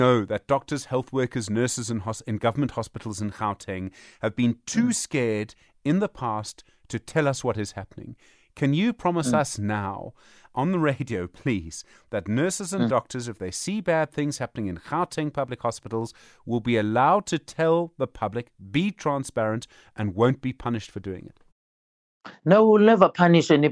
know that doctors, health workers workers, nurses, and hos- in government hospitals in Gauteng have been too mm. scared in the past to tell us what is happening. Can you promise mm. us now, on the radio, please, that nurses and mm. doctors, if they see bad things happening in Gauteng public hospitals, will be allowed to tell the public, be transparent, and won't be punished for doing it? No, we'll never punish